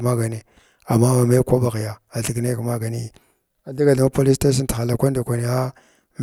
kəmagani amm ma me kwaɓaghya a thikne kəma ganiyi a dagal da ma polis tashin tihala kwnda kwani a